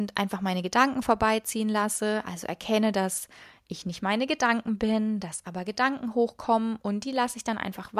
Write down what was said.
einfach meine Gedanken vorbeiziehen lasse, also erkenne, dass ich nicht meine Gedanken bin, dass aber Gedanken hochkommen und die lasse ich dann einfach